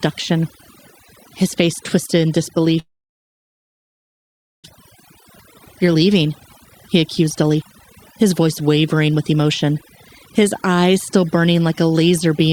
deduction. His face twisted in disbelief You're leaving, he accused dully, his voice wavering with emotion his eyes still burning like a laser beam